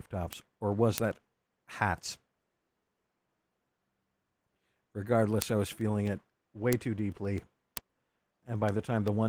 Rooftops, or was that Hats? Regardless, I was feeling it way too deeply. And by the time the one